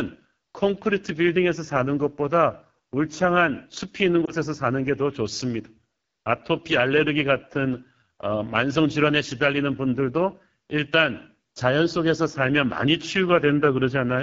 콘크리트 빌딩에서 사는 것보다 울창한 숲이 있는 곳에서 사는 게 더 좋습니다. 아토피, 알레르기 같은 어, 만성 질환에 시달리는 분들도 일단 자연 속에서 살면 많이 치유가 된다 그러잖아요.